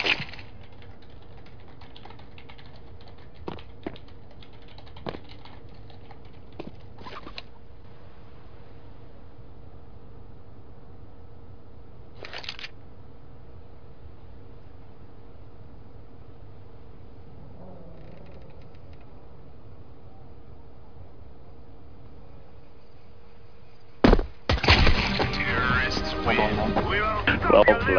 Well played,